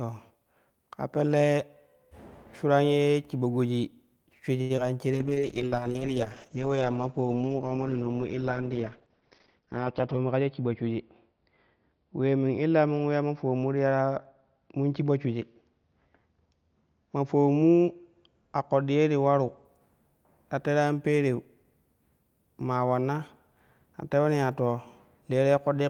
To kaa pelle shuran ye shiba goji shwiji kan shereb ye ti illan ye ti ya ye uleyan ma folulan mu kama ma donan mu illan ti ya, na sha toom ka she shiba shuiji, ulee mun illa mun uleya ma foulon mu ti ya mun shiba shiuiji ma foulonmu ka koɗɗi ye ti waru ta tere an pereu maa ulanna ta taulani ya to le te koɗɗi